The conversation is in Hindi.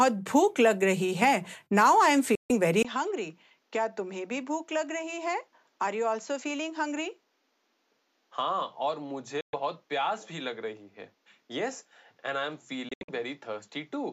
भूख लग रही है now I am feeling very hungry क्या तुम्हें भी भूख लग रही है are you also feeling hungry हाँ और मुझे बहुत प्यास भी लग रही है yes and I am feeling very thirsty to